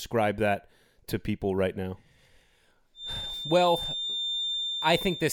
describe that to people right now? Well, I think this